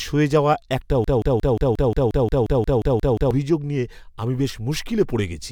হয়ে যাওয়া একটা অভিযোগ নিয়ে আমি বেশ মুশকিলে পড়ে গেছি।